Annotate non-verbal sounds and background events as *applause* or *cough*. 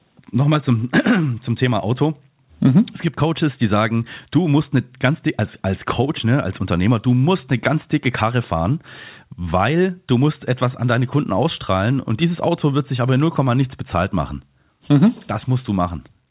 Nochmal zum, *clears throat* zum Thema Auto. Mhm. Es gibt Coaches, die sagen, du musst eine ganz dicke, als, als Coach, ne, als Unternehmer, du musst eine ganz dicke Karre fahren, weil du musst etwas an deine Kunden ausstrahlen und dieses Auto wird sich aber in 0, nichts bezahlt machen. Mhm. Das musst du machen.